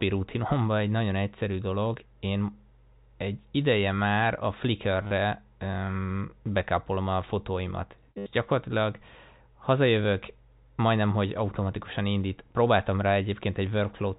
rutinomba egy nagyon egyszerű dolog. Én egy ideje már a Flickrre bekápolom a fotóimat, és gyakorlatilag hazajövök, majdnem, hogy automatikusan indít. Próbáltam rá egyébként egy workflow-t